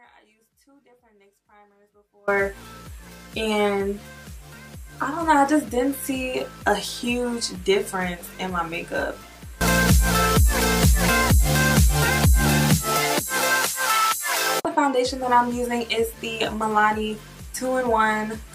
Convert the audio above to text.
before and I don't know, I just didn't see a huge difference in my makeup. The foundation that I'm using is the Milani 2-in-1